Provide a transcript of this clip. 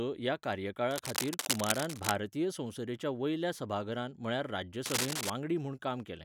ह्या कार्यकाळा खातीर कुमारान भारतीय संसदेच्या वयल्या सभाघरांत म्हळ्यार राज्यसभेंत वांगडी म्हूण काम केलें.